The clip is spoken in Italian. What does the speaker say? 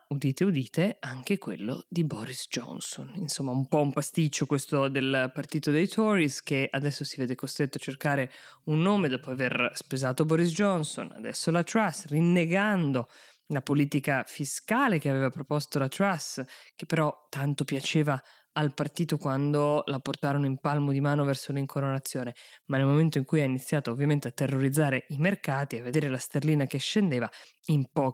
udite udite anche quello di Boris Johnson. Insomma, un po' un pasticcio questo del partito dei Tories che adesso si vede costretto a cercare un nome dopo aver spesato Boris Johnson, adesso la Truss rinnegando la politica fiscale che aveva proposto la Truss, che però tanto piaceva a al partito quando la portarono in palmo di mano verso l'incoronazione, ma nel momento in cui ha iniziato ovviamente a terrorizzare i mercati e a vedere la sterlina che scendeva, in pochi